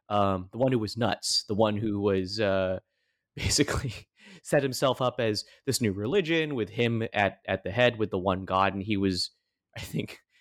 um, the one who was nuts, the one who was uh, basically set himself up as this new religion with him at at the head with the one god, and he was, I think,